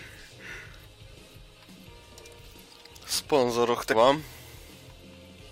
szponzorok megvan.